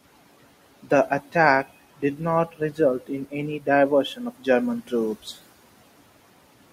The attack did not result in any diversion of German troops.